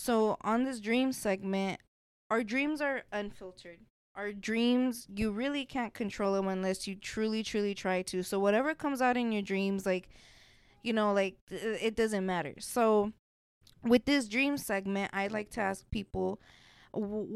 So on this dream segment, our dreams are unfiltered. Our dreams, you really can't control them unless you truly, truly try to. So whatever comes out in your dreams, like you know, like it doesn't matter. So with this dream segment, I like to ask people what